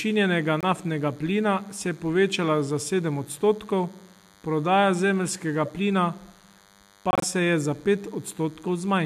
utekočinjenega naftnega plina se je povečala za sedem odstotkov, prodaja zemeljskega plina pa se je za pet odstotkov